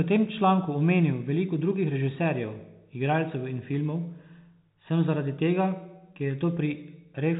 tem članku omenil veliko drugih režiserjev, igralcev in filmov, sem zaradi tega, ker je to pri